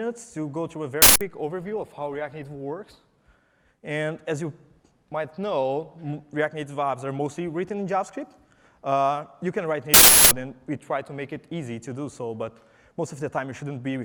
minutes to go through a very quick overview of how React Native works. And as you might know, React Native apps are mostly written in JavaScript, uh, you can write native code, and we try to make it easy to do so, but most of the time you shouldn't be